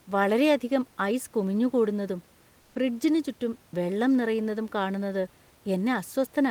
വളരെയധികം ഐസ് കുമിഞ്ഞുകൂടുന്നതും ഫ്രിഡ്ജിന് ചുറ്റും വെള്ളം നിറയുന്നതും കാണുന്നത് എന്നെ അസ്വസ്ഥനാക്കുന്നു;